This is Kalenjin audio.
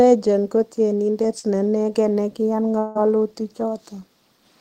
Legend kotienindet ne negeen negiiyan ngololutichoton.